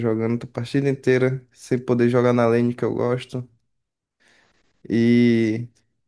jogando a partida inteira, sem poder jogar na lane que eu gosto. E